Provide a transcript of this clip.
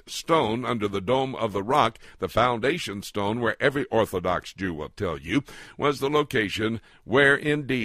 stone under the Dome of the Rock, the foundation stone where every Orthodox Jew will tell you, was the location where indeed